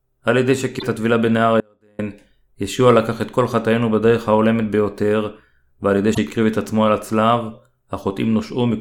על ידי שקיבל את הטבילה בנהר הירדן, ישוע לקח את כל חטאינו בדרך ההולמת ביותר, ועל ידי שהקריב את עצמו על הצלב, החוטאים נושעו מכל